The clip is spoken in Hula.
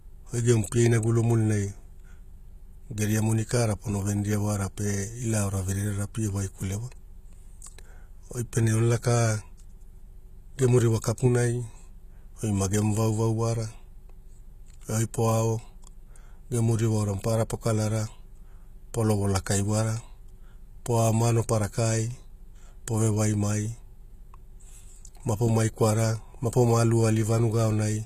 oi gemu pie inagulu mulinai geria moni kaara pono veniria wara pe, ila aora vererera pia waikulu wa, oi pene ono laka gemu ririwa kapunai, oi magemu vauvau wara, ravai po ao gemu ririwa aura mapaara pokalara, polovo lakai wara. Poao maanopara kaai, pove waimai, mapomai kwara, mapoma alu ali vanuga aonai,